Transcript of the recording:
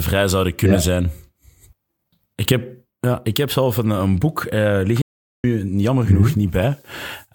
vrij zouden kunnen zijn. Ik heb, ja, ik heb zelf een, een boek uh, liggen, nu jammer mhm. genoeg niet bij.